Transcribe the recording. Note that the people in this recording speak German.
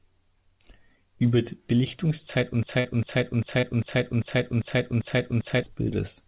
Über Belichtungszeit und des Bildes.